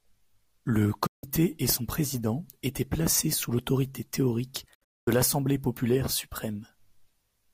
Le Comité et son président était placés sous l'autorité théorique de l'Assemblée populaire suprême.